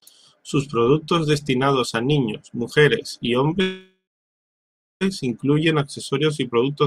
Sus productos destinados a niños, mujeres y hombres incluyen accesorios y productos